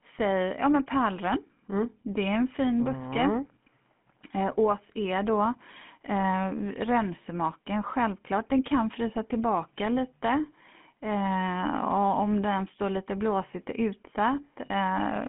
säg, ja men pärlrön, mm. det är en fin buske. Mm. Eh, Ås E då, eh, rönsemaken självklart, den kan frysa tillbaka lite. Eh, om den står lite blåsigt och utsatt. Eh,